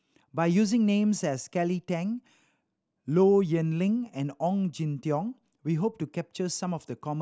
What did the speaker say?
by using names as Kelly Tang Low Yen Ling and Ong Jin Teong we hope to capture some of the common